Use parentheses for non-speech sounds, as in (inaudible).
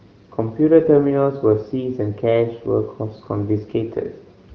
computer terminals were seized and cash was (unintelligible) confiscated